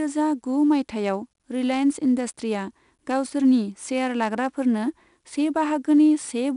नैरोजा गु मायथाइयाव, रिलायेन्स इन्डास्ट्रीसआ गावसोरनि शेयार लाग्राफोरनो से बाहागोनि से